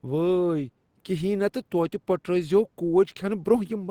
وٲے! کہینۍ نے تہٕ توتہ پٔٹھرٲوۍ زِہو کوج کھینہٕ برۄنہہ یم